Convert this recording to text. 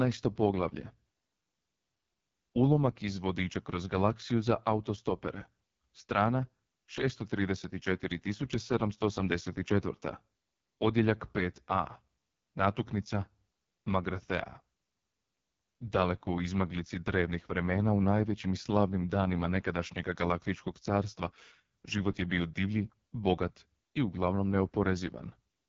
15. poglavlje Ulomak iz vodiča kroz galaksiju za autostopere Strana 634784 Odjeljak 5a Natuknica Magrathea Daleko u izmaglici drevnih vremena u najvećim i slavnim danima nekadašnjega galaktičkog carstva život je bio divlji, bogat i uglavnom neoporezivan –